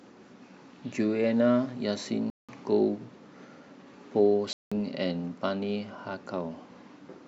Juliana Yasin Goh Poh and Bani Haykal